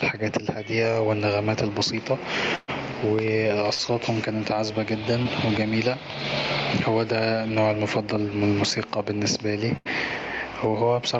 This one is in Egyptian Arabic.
الحاجات الهادية والنغمات البسيطة واصواتهم كانت عذبة جدا وجميلة ودا النوع المفضل من الموسيقى بالنسبالي وهو بصراحة